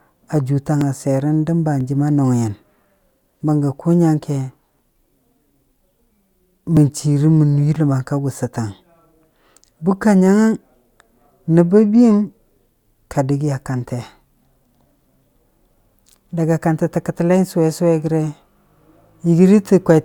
juutang a swiyerən də ba hanjiima nʊngngi yəh. Bənggə kʊ nyang nyəngke, mən chiira mən nuii ləmmang ka gʊsʊtəng. Bukka nyangngəng, nəb ba biiyəm ka dəggiya kante, daga kantə tə kələlei suwe sʊwei gəre, yɨgiira tə